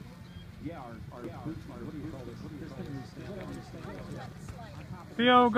yeah, our, our booty, what do you call this? This thing we stand Whatever on. This thing is, yeah. Theo, go